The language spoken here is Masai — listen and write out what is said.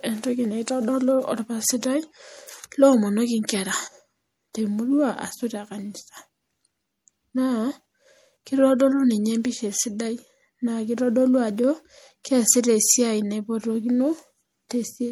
entoki naitodolu olpasitai naa keomonoki inkera temurua ashu tekanisa naa kitodolu ninye empisha esidai naa kitodolu ajo keesita esiai